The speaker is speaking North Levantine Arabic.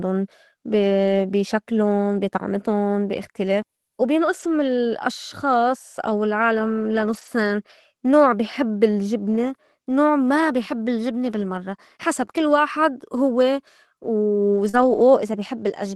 عندُن بي- بي شكلُن، بي طعمتُن، بي اختلاف. وبينقسم الأشْخاص أو العالم لا نُصّين نوع بي حب الجبنة نوع ما بي حب الجبنة بالمرّة حسب كل واحد هوّ و زوقه إذا بي حب الأجبان